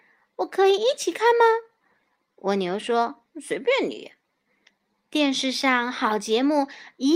我可以一起看吗？蜗牛说：“随便你。”电视上好节目一